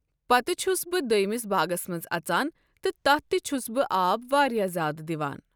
پَتہٕ چھُس بہٕ دوٚیِٚمِس باغَس منٛز اَژان تہِ تَتھ تہِ چھُس بہٕ آب واریاہ زیادٕ دِوان۔